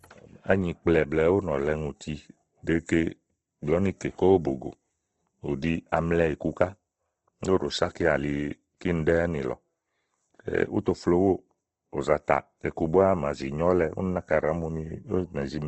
ányikplɛ̀ɛ blɛ̀ɛ ɔ̀lɛ̀ ŋòti ɖèé ke blɛ̀ɛ úni kè kɔówò bògò. ù ɖì amlɛ íku ká ówò ɖòo so ákià li kíni ɖɛ́ɛ́ nìlɔ ú tò fòówuówòò ù za tàa iku búá màa zì nyo ɔ̀lɛ̀ úni náka ɖàá mu ni è nè zi mi